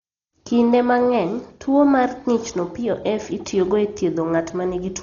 Kinde mang'eny, tuwo mar ng'ichno (POF) itiyogo e thiedho ng'at ma nigi